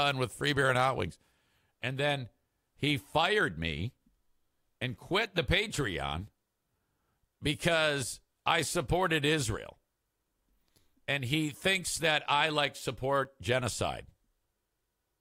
with Free Beer and Hot Wings. And then he fired me and quit the Patreon because I supported Israel. And he thinks that I like support genocide.